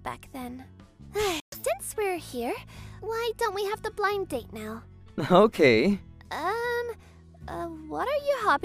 back then. Since we're here, why don't we have the blind date now? Okay. Um, uh, what are your